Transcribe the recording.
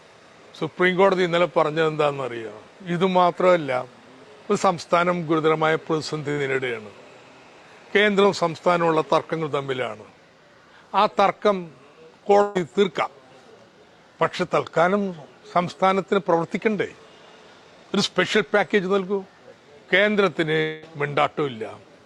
supreme കോടതി ഇന്നലെ പറഞ്ഞത് എന്താണെന്നറിയോ ഇത് മാത്രമല്ല ഒരു സംസ്ഥാനം ഗുരുതരമായ പ്രതിസന്ധി നേരിടുകയാണ് കേന്ദ്രവും സംസ്ഥാനവുമുള്ള തർക്കങ്ങൾ തമ്മിലാണ് ആ തർക്കം കോടതി തീർക്കാം പക്ഷെ തൽക്കാലം സംസ്ഥാനത്തിന് പ്രവർത്തിക്കണ്ടേ ഒരു സ്പെഷ്യൽ പാക്കേജ് നൽകൂ കേന്ദ്രത്തിന് മിണ്ടാട്ടമില്ല